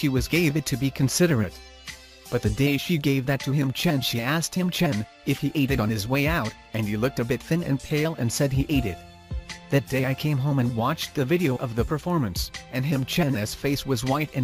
she was gave it to be considerate. But the day she gave that to Him Chan she asked Him Chan, if he ate it on his way out, and he looked a bit thin and pale and said he ate it. That day I came home and watched the video of the performance, and Him Chan's face was white and